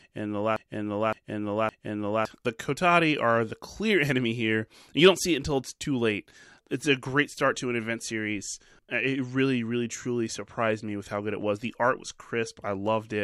the Kotati are the clear enemy here. You don't see it until it's too late. It's a great start to an event series. Uh, it really, really, truly surprised me with how good it was. The art was crisp. I loved it